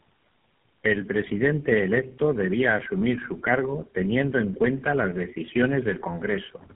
El presidente electo debía asumir su cargo, teniendo en cuenta las decisiones del Congreso.